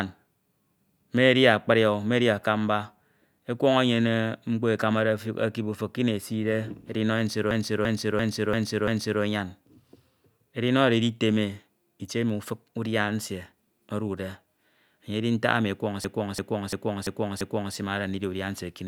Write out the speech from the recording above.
me edi akpiri oh me edi akamba ekwọñ enyene mkpo ekamade ekip ufik kīni eside edinoi nsie oro anyam, edinor oro editeme e itie emi ufik udia nsie oro odude enye edi ntak emi ekwọñ esimade ndīdīa udia nsie